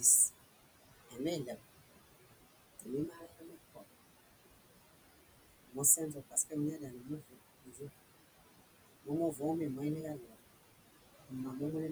amiɭew, tímimi aleyomekuwo, musenźo paske muñadianumuvũ niźivũ. Mumuvumi moiniġaɭo mamomulemu